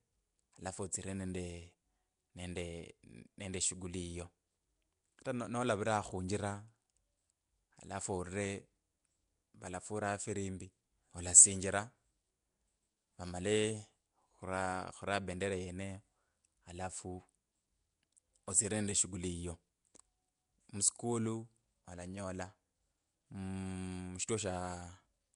alafu otsirire nende nende nende shughuli yiyo ata no nalavira khunjira alafu oulire valafura firimbi olasinjira vamale khura khura bendera alafu otsirire nende shughuli yiyo muskulu alanyola mm mushituo sha